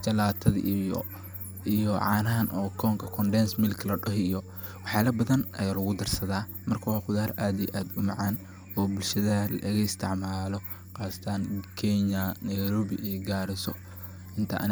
chalatadhi, iyo canahan oo condens milk ladoxo iyo waxyala badan aya lagudarsada, marka wa qudaar aad iyo aad u macan, oo bulshada lagaisticmalo, qaasatan Kenya , Nairobi iyo Garisaa, inta anii